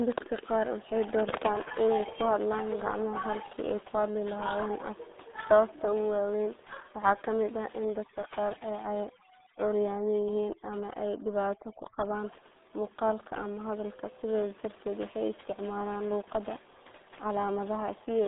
Dadka qaar waxay doortaan inay ku hadlaan gacmo halkii ay ku hadli lahaayeen af sababaha ugu waa weyn waxaa ka mid ah in dadka qaar ay curyaamin yihiin ama ay dhibaato ku qabaan maqalka ama hadalka sidaas darteed waxay isticmaalaan luqadda calaamadaha si ay